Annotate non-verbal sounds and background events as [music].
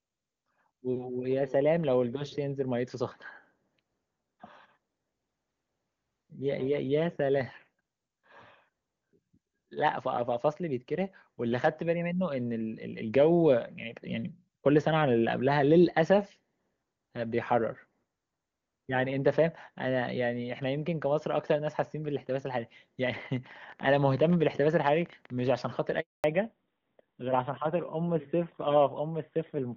و- ويا سلام لو الدش ينزل ميته سخنه [laughs] يا يا يا سلام لا ف- ففصل بيتكره واللي خدت بالي منه ان ال- ال- الجو يعني يعني كل سنه عن اللي قبلها للاسف بيحرر يعني انت فاهم انا يعني احنا يمكن كمصر اكتر ناس حاسين بالاحتباس الحراري يعني [laughs] انا مهتم بالاحتباس الحراري مش عشان خاطر حاجه غير عشان خاطر ام الصيف اه ام الصيف الم-